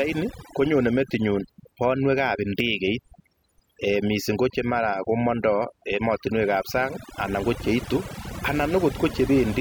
pichaini, konyone metinyun banwekab indekeit, mising ko chemara komandai emotinwekab sang anan ko che iitu anan akot ko che pendi